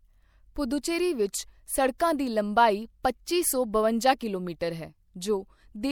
ਪੁਦੂਚੇਰੀ ਵਿੱਚ ਸੜਕਾਂ ਦੀ ਲੰਬਾਈ ਪੱਚੀ ਸੌ ਬਵੰਜਾ ਕਿਲੋਮੀਟਰ ਹੈ, ਜੋ